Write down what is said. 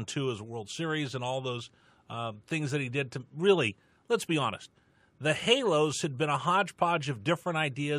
as World Series and all those uh, things that he did to really. Let's be honest. The Halos had been a hodgepodge of different ideas